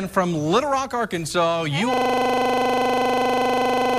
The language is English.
from Little Rock, Arkansas. Hey. You